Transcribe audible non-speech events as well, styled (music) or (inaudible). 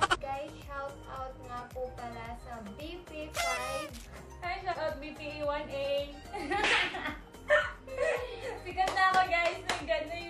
pala sa BP5. Hi, shoutout BPA1A! (laughs) Sikat na ako guys! My God,